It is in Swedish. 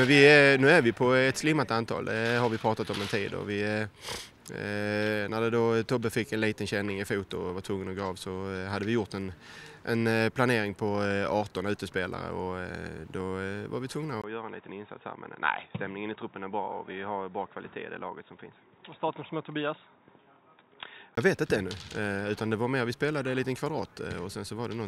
men vi är, nu är vi på ett slimmat antal, det har vi pratat om en tid. Och vi, eh, när det då, Tobbe fick en liten känning i fot och var tvungen att gå av så eh, hade vi gjort en, en eh, planering på 18 eh, utespelare och då var vi tvungna att göra en liten insats här. Men nej, stämningen i truppen är bra och vi har bra kvalitet i det laget som finns. Och starten som är Tobias? Jag vet inte ännu. Eh, utan det var mer, vi spelade en liten kvadrat eh, och sen så var det